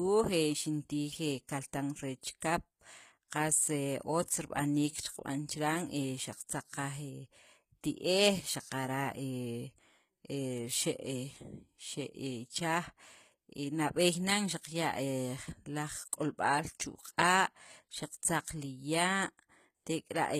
he xintij he kaltan re chikap, qas otz rib'aniik xaqb'an chiran he xaqatzaq qaj ti'ej xaqara' e xe' he xe' he ichaaj, nab'eey nan xaqya' e laj qak'olb'al chu q'a', xaqatzaq li ya', tek'ara' he